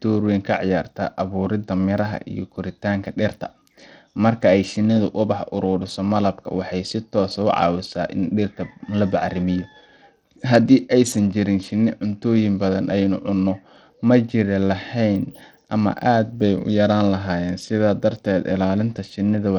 door weyn ka ciyaartaa abuuridda miraha iyo koritaanka dhirta. Marka ay shinnidu ubaxa ka ururiso malabka, waxay si toos ah u caawisaa in dhirta la bacrimiyo. Haddii aysan jirin shinni, cuntooyin badan oo aynu cunno ma jiri lahayn ama aad bay u yaraan lahaayeen. Sidaa darteed, ilaalinta shinnida